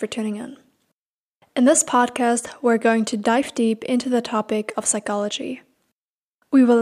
tuning in. In this podcast, we're going to dive deep into the topic of psychology. We will